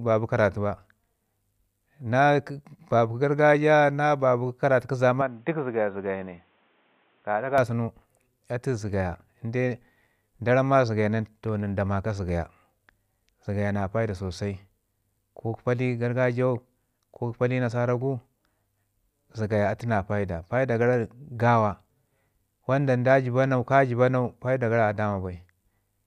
ba bi karatu ba na babi gargajiya na ba bi karatu kə zaman duk zəgaya zəgaya ne. Gaɗa ka sunu atu zəgaya da ramma zəgaya nin nən da maka zəgaya zəgaya na paida sosai ko kə pali gargajiya gu ko kə pali nasara gu zəgaya atu na paida, paida gara gawa wanda dii jəba nau da jəbanau paida gara a dama bai